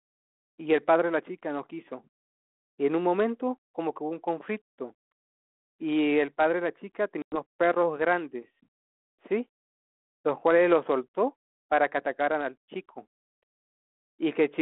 y el padre de la chica no quiso. Y en un momento como que hubo un conflicto y el padre de la chica tenía unos perros grandes, ¿sí? Los cuales los soltó para que atacaran al chico. Y que el